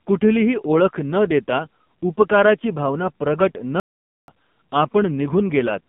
कुठलीही ओळख न देता उपकाराची भावना प्रगट न आपण निघून गेलात.